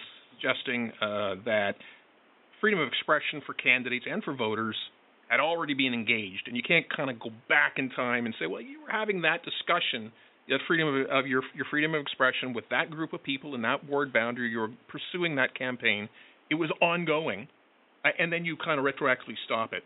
suggesting uh, that freedom of expression for candidates and for voters had already been engaged. And you can't kind of go back in time and say, well, you were having that discussion the freedom of, of, your your freedom of expression with that group of people in that ward boundary. You're pursuing that campaign. It was ongoing, uh, and then you kind of retroactively stop it.